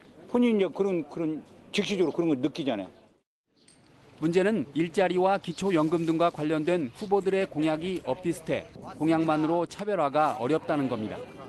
본인이 그런 그런 즉시적으로 그런 걸 느끼잖아요. 문제는 일자리와 기초연금 등과 관련된 후보들의 공약이 엇비슷해 공약만으로 차별화가 어렵다는 겁니다.